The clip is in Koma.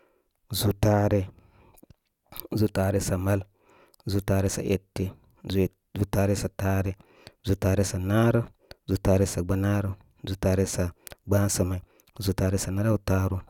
ʒùùt taare. Zùù taare sa mal, ʒùu̍ taare sa ete, ʒúu̍ taare sa tare, ʒùù taare naarək ʒùù taar sa gbanarə ʒùù taare sa gba samay, ʒùù taare sa naraw naarək,